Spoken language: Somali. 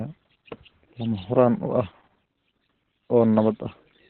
lama huraan u ah oo nabad ah.